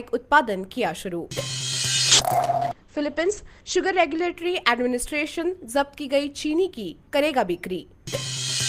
उत्पादन किया शुरू फिलीपींस शुगर रेगुलेटरी एडमिनिस्ट्रेशन जब्त की गई चीनी की करेगा बिक्री